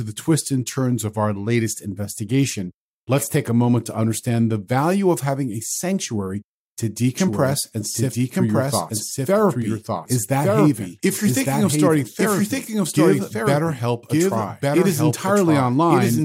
the twists and turns of our latest investigation, let's take a moment to understand the value of having a sanctuary to decompress and sift through your thoughts. Therapy is that haven. If you're thinking of starting therapy, give BetterHelp a try. It is entirely online,